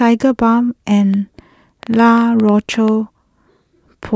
Tigerbalm and La Roche